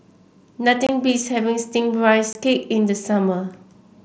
nothing beats having steamed Rice Cake in the summer